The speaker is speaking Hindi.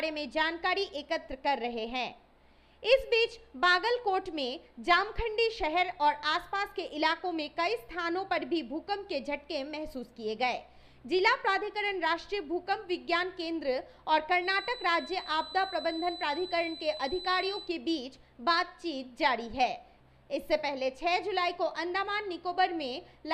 बारे में जानकारी एकत्र कर रहे हैं इस बीच बागलकोट में जामखंडी शहर और आसपास के इलाकों में कई स्थानों पर भी भूकंप के झटके महसूस किए गए जिला प्राधिकरण राष्ट्रीय भूकंप विज्ञान केंद्र और कर्नाटक राज्य आपदा प्रबंधन प्राधिकरण के अधिकारियों के बीच बातचीत जारी है इससे पहले 6 जुलाई को अंडमान निकोबर में